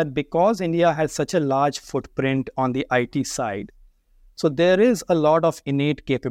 that because India has such a large footprint on the IT side, so there is a lot of innate